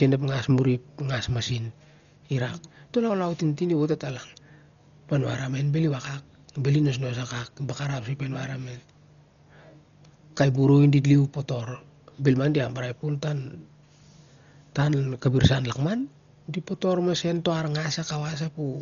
seu ep ngas mun ep ngas masin irak to laulau tintin i wot tong talang ep environment be i akak bel i nosnos akak i bakarap ep environment kai boroi dit lin potor bel ma di ambrai pol tau milau di potor masen to ar ngas sai